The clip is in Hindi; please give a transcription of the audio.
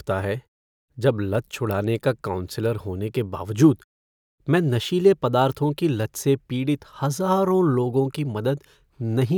दुखता है जब लत छुड़ाने का काउंसलर होने के बावजूद, मैं नशीले पदार्थों की लत से पीड़ित हज़ारों लोगों की मदद नहीं